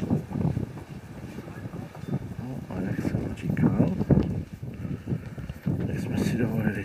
dovolili